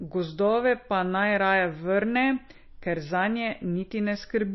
Gozdove pa naj raje vrne ker zanje niti ne skrbi.